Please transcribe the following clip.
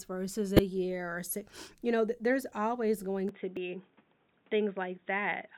versus a year or six? You know, th- there's always going to be things like that.